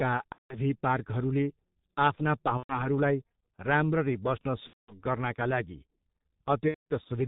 RV पार्कहरूले आफ्ना पाहुनाहरूलाई राम्ररी बस्न गर्नाका लागि अतिरिक्त